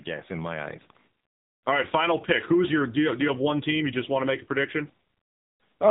guess, in my eyes. All right, final pick. Who's your do you, do you have one team you just want to make a prediction?